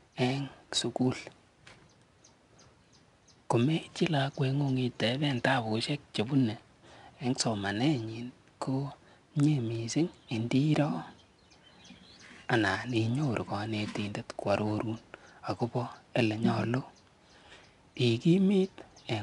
en sugul, komeityi lakweet ngung itebentabushek chebune en somaneet nyiny komye mising ndiroo anan inyoru konetindet kwororuun agobo elenyolu igimit en